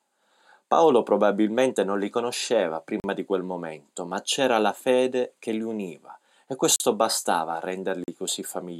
Paolo probabilmente non li conosceva prima di quel momento, ma c'era la fede che li univa e questo bastava a renderli così